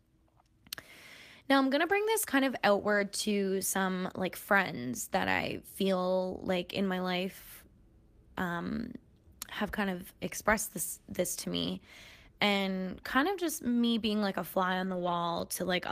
Now, I'm going to bring this kind of outward to some like friends that I feel like in my life um, have kind of expressed this this to me and kind of just me being like a fly on the wall to like